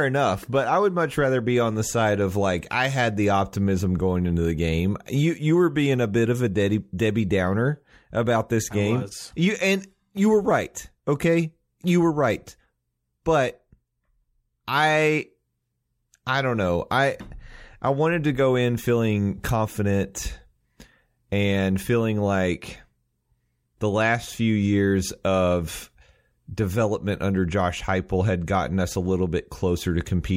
enough, but I would much rather be on the side of like I had the optimism going into the game. You you were being a bit of a Debbie, Debbie Downer about this game. You and you were right. Okay, you were right, but I I don't know. I I wanted to go in feeling confident and feeling like the last few years of development under Josh Heupel had gotten us a little bit closer to competing